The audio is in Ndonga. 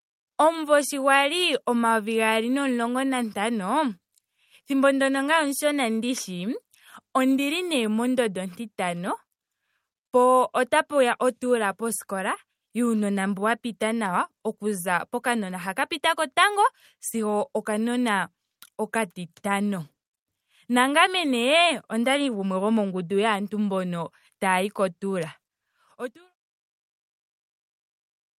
Omumvo sho kwali omayovi gaali nomulongo nantano. ethimbo ndyono ngame omushona ndishi. ondili nee mondondo ontintano. po otapuya otuula poskola yuunona mbu wa pita nawa okuza ha ka pita nawa okuza ponomola yotango. sigo okanona okatitano. Nangame nee okwali gomongundu yaantu mboka taayi kotuula otuula okwali nee tayiyi metosha.